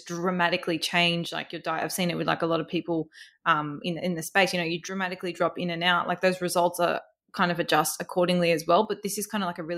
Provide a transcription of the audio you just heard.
dramatically change like your diet, I've seen it with like a lot of people um, in in the space. You know, you dramatically drop in and out. Like those results are kind of adjust accordingly as well. But this is kind of like a really